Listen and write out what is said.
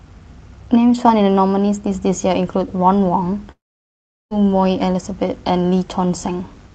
Names found in The nominees' list This Year include Ron Wong Moi Elizabeth and Lee Choon Seng